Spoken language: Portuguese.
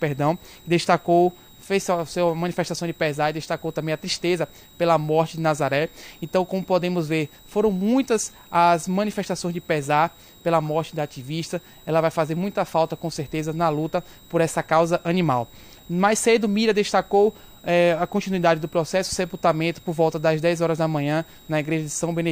perdão, que destacou fez sua, sua, manifestação de pesar e destacou também a tristeza pela morte de Nazaré. Então, como podemos ver, foram muitas as manifestações de pesar pela morte da ativista. Ela vai fazer muita falta, com certeza, na luta por essa causa animal. Mais cedo, Mira destacou é, a continuidade do processo, sepultamento por volta das 10 horas da manhã na igreja de São